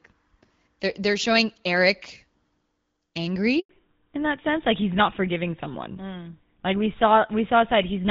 they're they're showing Eric angry in that sense. Like he's not forgiving someone. Mm. Like we saw we saw a side he's